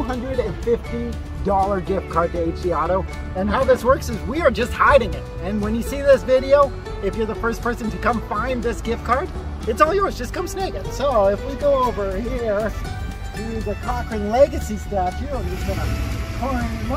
$250 gift card to HD Auto, and how this works is we are just hiding it. And when you see this video, if you're the first person to come find this gift card, it's all yours, just come snag it. So if we go over here to the Cochrane Legacy statue, I'm just gonna climb